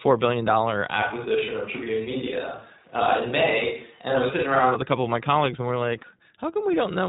$4 billion acquisition of Tribune Media uh, in May. And I was sitting around with a couple of my colleagues, and we we're like, how come we don't know